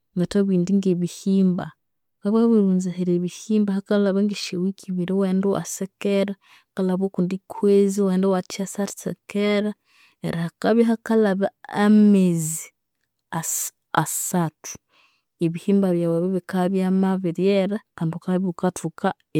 ngathabugha indi ngebihimba, ghukabya wabirighunza erihera ebihimba hakalhaba ngesya week ibiri iwaghenda iwasekera, hakalhaba okundi kwezi iwaghenda iwathasyasekera. Neryo hakabya hakalhaba amezi asa- asathu, ebihimba byaghu ebyu bikabya ibyamabiryera kandi ghukabya ighukathoka